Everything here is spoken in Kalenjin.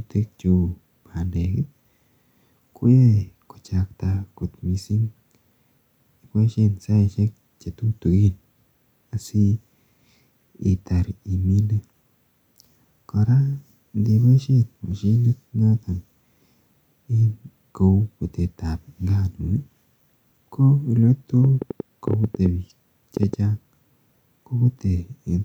kora en resob ih bik kibakenge, komuch kobua aikotaretin kasit